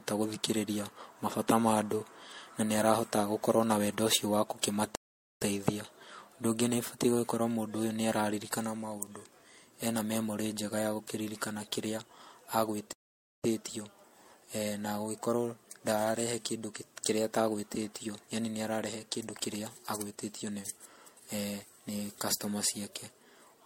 gũthikĩrĩria mabata ma andũ na nĩarahota gũkorwo na wendo ũcio wa gũkĩmateithia. Ũndũ ũngĩ nĩ ũbatiĩ gũgĩkorwo mũndũ ũyũ nĩ arakĩririkana maũndũ ena memory njega ya gũkĩririkana kĩrĩa agwĩtĩtio na gũgĩkorwo ndarerehe kĩndũ kĩrĩa atagwĩtĩtio, yaani nĩ ararehe kĩndũ kĩrĩa agũĩtĩtio nĩ customer ciake.